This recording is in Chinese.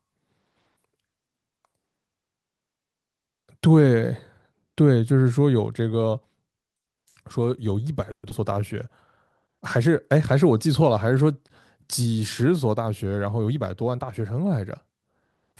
对，对，就是说有这个，说有一百所大学，还是，哎，还是我记错了，还是说几十所大学，然后有一百多万大学生来着？